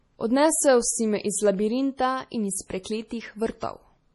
Odnesel si me iz labirinta in iz prekletih vrtov.